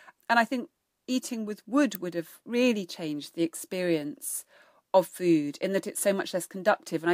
And I think eating with wood would have really changed the experience of food in that it's so much less conductive. And I